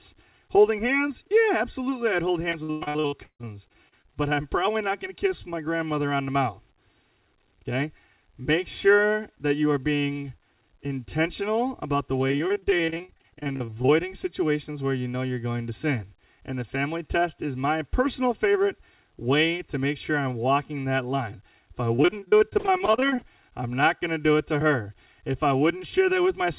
Holding hands? Yeah, absolutely. I'd hold hands with my little cousins, but I'm probably not going to kiss my grandmother on the mouth. Okay? Make sure that you are being intentional about the way you are dating and avoiding situations where you know you're going to sin. And the family test is my personal favorite way to make sure I'm walking that line. If I wouldn't do it to my mother, I'm not going to do it to her. If I wouldn't share that with my